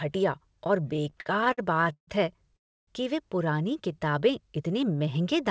घटिया और बेकार बात है कि वे पुरानी किताबें इतने महंगे